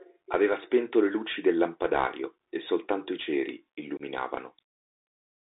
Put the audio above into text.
Aveva spento le luci del lampadario e soltanto i ceri illuminavano.